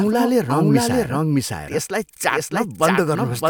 आफ्नो औँलाले रङ मिसाएर त्यसलाई चाट्न